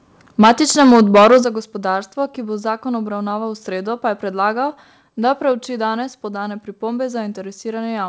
Matičnemu odboru za gospodarstvo, ki bo zakon obravnaval v sredo, pa je predlagal, da preuči danes podane pripombe zainteresirane